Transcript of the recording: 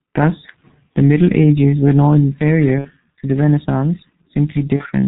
Thus, the Middle Ages were not inferior to the Renaissance, simply different.